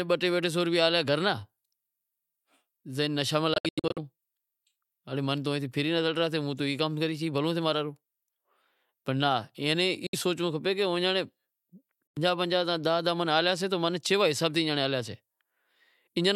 بہ ٹے سو روپیا ہاتھ لاگی گیا تو زائے نشاں ماں لاگی گیو پرہو، ایئے ناں ای سوچنڑ کھپے کہ پنجاہ پنجاہ ہزار داہ داہ زنڑا ہلیا سے تو ماناں کیوے حساب سیں ہالیا